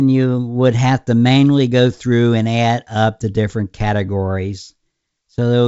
you would have to manually go through and add up the different categories. So